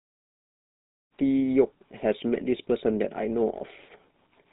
and Tan Tee Yoke has met this person that I know of